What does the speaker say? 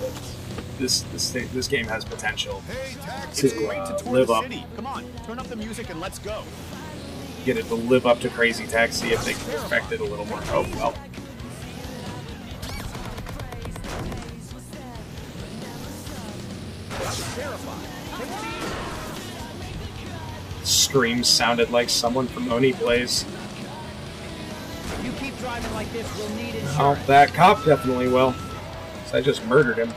but this this thing, this game has potential hey, to, uh, to live up. Come on, turn up the music and let's go. Get it to live up to Crazy Taxi if they can expect it a little more. Oh well. Terrifying scream sounded like someone from Oni Blaze. You keep driving like this, we'll need insurance. Oh, that cop definitely will. So I just murdered him.